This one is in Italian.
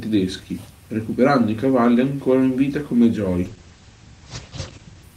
tedeschi, recuperando i cavalli ancora in vita come Joey.